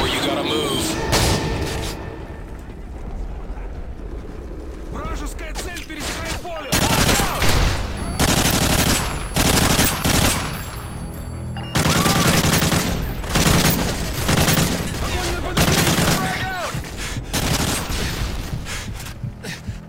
You gotta move.